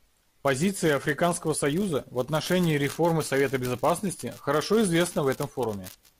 Позиция Африканского союза в отношении реформы Совета Безопасности хорошо известна в этом форуме.